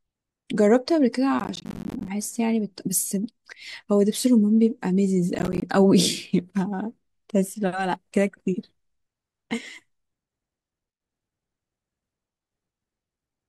جربته قبل كده عشان احس يعني بت... بس هو دبس الرمان بيبقى مزز قوي قوي ف- بس لا لا كده كتير